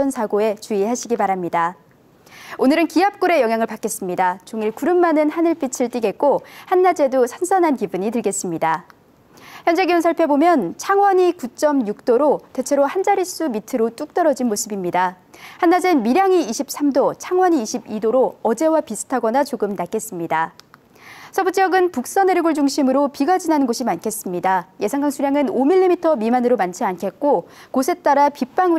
안전사고에 주의하시기 바랍니다. 오늘은 기압골의 영향을 받겠습니다. 종일 구름 많은 하늘빛을 띠겠고 한낮에도 선선한 기분이 들겠습니다. 현재 기온 살펴보면 창원이 9.6도로 대체로 한 자릿수 밑으로 뚝 떨어진 모습입니다. 한낮엔 밀양이 23도, 창원이 22도로 어제와 비슷하거나 조금 낮겠습니다. 서부 지역은 북서 내륙을 중심으로 비가 지나는 곳이 많겠습니다. 예상 강수량은 5mm 미만으로 많지 않겠고 곳에 따라 빗방울이